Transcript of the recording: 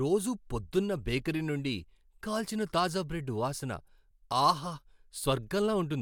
రోజూ పొద్దున్న బేకరీ నుండి కాల్చిన తాజా బ్రెడ్డు వాసన ఆహా! స్వర్గంలా ఉంటుంది.